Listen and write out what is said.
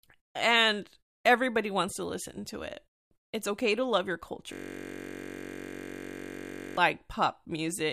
And everybody wants to listen to it. It's okay to love your culture. like pop music.